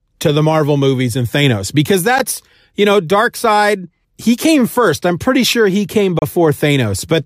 to the Marvel movies and Thanos because that's, you know, Darkseid. He came first. I'm pretty sure he came before Thanos, but